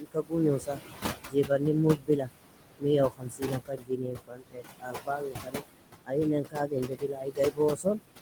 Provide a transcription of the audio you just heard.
aibika gugnosa, jaib anin mujbila, مية وخمسين nagkan, jinean kan, et arbangi kani, ain nan kagen gedila aiga ayboson,